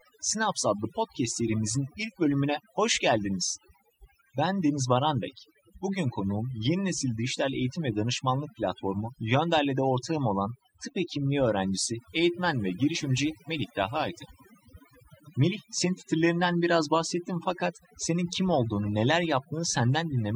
Sinaps adlı podcast serimizin ilk bölümüne hoş geldiniz. Ben Deniz Baranbek. Bugün konuğum yeni nesil dijital eğitim ve danışmanlık platformu Yönder'le de ortağım olan tıp hekimliği öğrencisi, eğitmen ve girişimci Melih Taha Aytep. Melih, senin titrlerinden biraz bahsettim fakat senin kim olduğunu, neler yaptığını senden dinlemeyi